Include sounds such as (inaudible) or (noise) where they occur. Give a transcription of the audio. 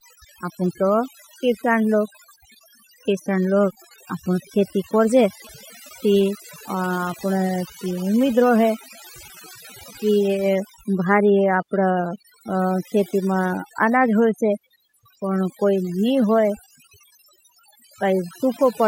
अपनतो किर्षन लोग किर्षन लोग अपन खेती कर जे ती। आपने अच्छी उमीद रहे (hesitation) की भारी अपने। खेती में (hesitation) आनाज होईशे पण कोई नहीं। होई काई सुखो पड़